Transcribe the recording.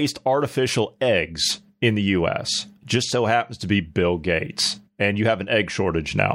artificial eggs in the U.S. Just so happens to be Bill Gates and you have an egg shortage now.